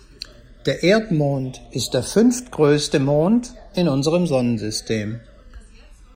Der Erdmond ist der fünftgrößte Mond in unserem Sonnensystem.